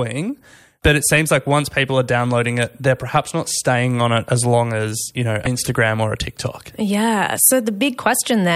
But it seems like once people are downloading it, they're perhaps not staying on it as long as, you know, Instagram or a TikTok. Yeah. So the big question then